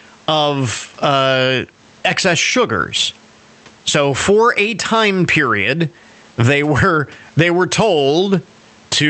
of uh, excess sugars. So for a time period, they were they were told